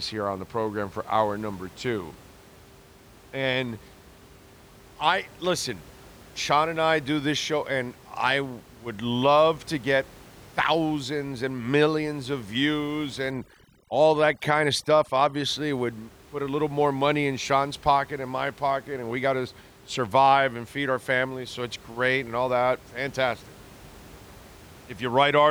here on the program for hour number two. And I listen, Sean and I do this show, and I would love to get thousands and millions of views and all that kind of stuff. Obviously, would put a little more money in Sean's pocket and my pocket, and we got to survive and feed our families. So it's great and all that. Fantastic. If you write